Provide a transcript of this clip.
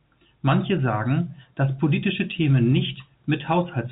Manche sagen, dass politische Themen nicht mit Haushaltsfragen